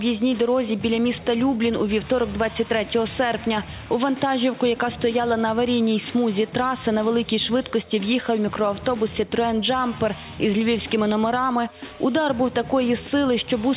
об'їзній дорозі біля міста Люблін у вівторок, 23 серпня. У вантажівку, яка стояла на аварійній смузі траси, на великій швидкості в'їхав мікроавтобус «Сітруен Джампер» із львівськими номерами. Удар був такої сили, що бус